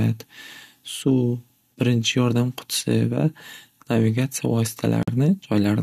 ovqat, suv, birinchi yordam qutisi va navigatsiya vositalarini joylardim.